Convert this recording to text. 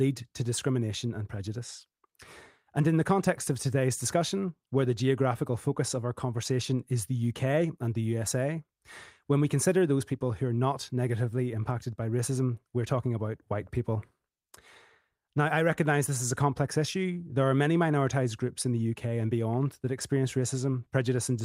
lead to discrimination and prejudice. And in the context of today's discussion, where the geographical focus of our conversation is the UK and the USA, when we consider those people who are not negatively impacted by racism, we're talking about white people. Now, I recognise this is a complex issue. There are many minoritised groups in the UK and beyond that experience racism, prejudice, and